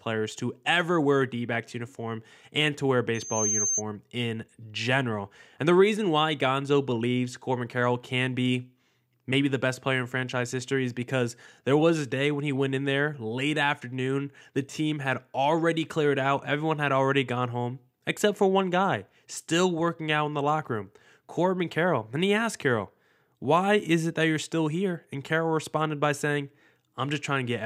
players to ever wear a D backs uniform and to wear a baseball uniform in general. And the reason why Gonzo Gonzo believes Corbin Carroll can be maybe the best player in franchise history is because there was a day when he went in there late afternoon. The team had already cleared out, everyone had already gone home, except for one guy still working out in the locker room, Corbin Carroll. And he asked Carroll, Why is it that you're still here? And Carroll responded by saying, I'm just trying to get